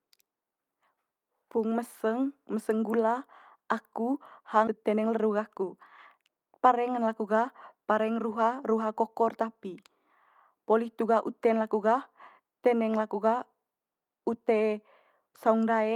pung meseng, meseng gula aku hang te- teneng le ru gaku. Pareng'n laku gah pareng ruha, ruha kokor tapi. Poli hitu gah ute'n laku gah teneng laku gah ute saung ndaeng